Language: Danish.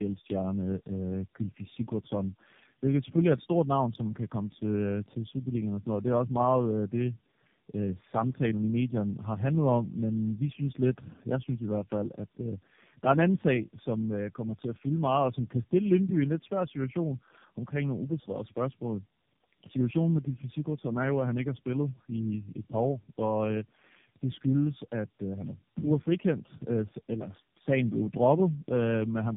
PL-stjerne øh, Gylfi Sigurdsson, hvilket selvfølgelig er et stort navn, som kan komme til, øh, til Superligaen og sådan noget. Det er også meget øh, det, øh, samtalen i medierne har handlet om, men vi synes lidt, jeg synes i hvert fald, at øh, der er en anden sag, som øh, kommer til at fylde meget, og som kan stille Lønby i en lidt svær situation omkring nogle ubesvarede spørgsmål. Situationen med Gylfi Sigurdsson er jo, at han ikke har spillet i et par år, og øh, det skyldes, at øh, han er pur frikendt, øh, eller sagen blev droppet, øh, men han